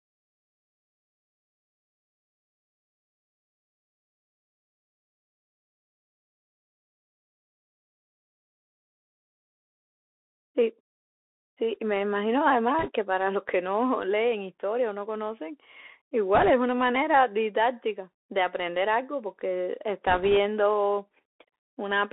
Sí, sí, y me imagino además que para los que no leen historia o no conocen, igual es una manera didáctica de aprender algo porque estás viendo. una